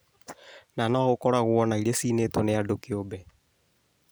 na no gũkoragwo na iria ciinĩtwo nĩ andũ kiũmbe